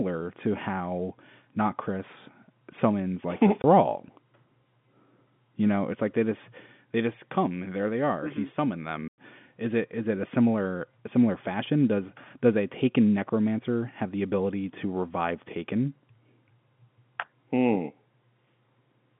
to how Notcris summons like the thrall. You know, it's like they just they just come. There they are. Mm-hmm. He summoned them. Is it is it a similar similar fashion? Does does a taken necromancer have the ability to revive taken? Hmm.